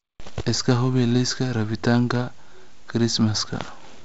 iska hubi liiska rabitaanka Kirismaska